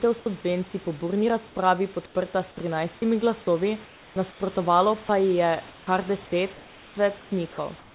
subvencij po burni razpravi podprta s trinajstimi glasovi, nasprotovalo pa ji je kar deset svetnikov.